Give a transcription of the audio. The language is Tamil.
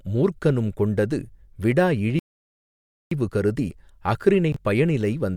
மூர்க்கனும் கொண்டது விடா இழிவு கருதி அஃறிணைப் பயனிலை